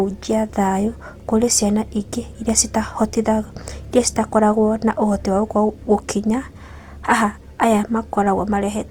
kũhunjia thayũ kũrĩ ciana ingĩ iria citahotitha iria citakoragwo na ũhoti wa gũkorwo gũkinya, haha aya makoragwo marehetwo